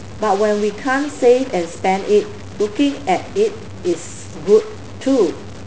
but when we can't save and spend it looking at it is good too